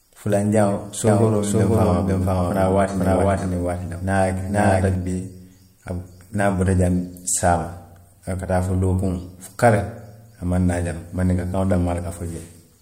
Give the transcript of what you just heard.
fulanjaŋo soofooroo muŋ be n faamaa bulu, wo fanaa waati niŋ waati loŋ, niŋ a naata bii, a bu niŋ a bota jaŋ saama, a ka taa fo lookuŋo kari a maŋ naa jaŋ mandinka kaŋo danmaŋ ne ka fo jee